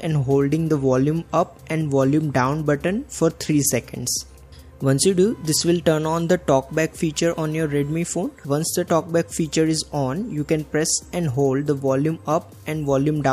and holding the volume up and volume down button for 3 seconds. Once you do, this will turn on the talkback feature on your Redmi phone. Once the talkback feature is on, you can press and hold the volume up and volume